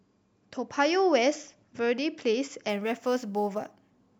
Toa Payoh West Verde Place and Raffles Boulevard